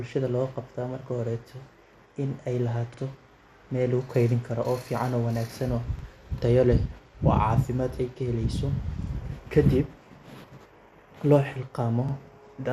bulshadha looqabta marki horeto in ay lahato meel lagukedhani karo oo ficano oo wanagsan oo tayileh oo cafimadka kahelyso kadib loo xilqamo